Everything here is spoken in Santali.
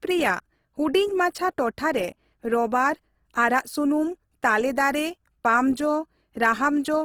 ᱨᱮᱭᱟᱜ ᱦᱩᱰᱤᱧ ᱢᱟᱪᱷᱟ ᱴᱚᱴᱷᱟ ᱨᱮ ᱨᱚᱵᱟᱨ, ᱟᱨᱟᱜ ᱥᱩᱱᱩᱢ, ᱛᱟᱞᱮ ᱫᱟᱨᱮ, ᱯᱟᱢ ᱡᱚ, ᱨᱟᱦᱟᱢ ᱡᱚ